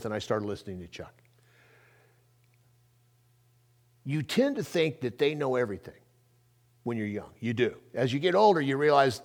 and I started listening to Chuck you tend to think that they know everything when you're young. You do. As you get older, you realize